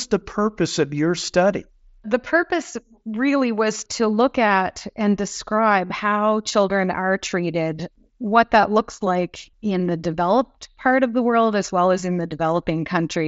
the purpose of your study? The purpose really was to look at and describe how children are treated what that looks like in the developed part of the world as well as in the developing countries